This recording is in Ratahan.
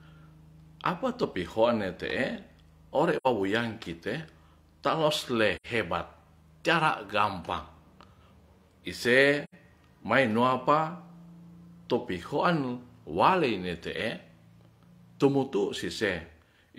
apato pihoan ne te'e ore wawurang kite tarus le hebat riara gampang ise mainuapa tu pihoan wali ne te'e tumutu sise